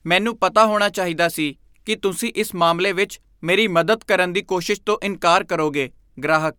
ਮੈਨੂੰ ਪਤਾ ਹੋਣਾ ਚਾਹੀਦਾ ਸੀ ਕੀ ਤੁਸੀਂ ਇਸ ਮਾਮਲੇ ਵਿੱਚ ਮੇਰੀ ਮਦਦ ਕਰਨ ਦੀ ਕੋਸ਼ਿਸ਼ ਤੋਂ ਇਨਕਾਰ ਕਰੋਗੇ ਗ੍ਰਾਹਕ